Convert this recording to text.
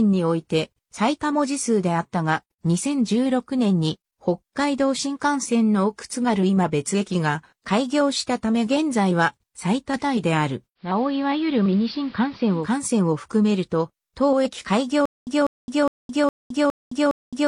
において最多文字数であったが、2016年に北海道新幹線の奥津軽今別駅が開業したため現在は最多体である。なおいわゆるミニ新幹線を含めると、当駅開業